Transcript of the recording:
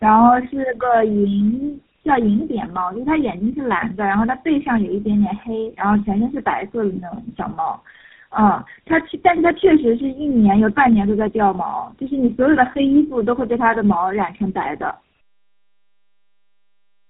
然后是个银，叫银点猫，就是它眼睛是蓝的，然后它背上有一点点黑，然后全身是白色的那种小猫，嗯，它确，但是它确实是一年有半年都在掉毛，就是你所有的黑衣服都会被它的毛染成白的。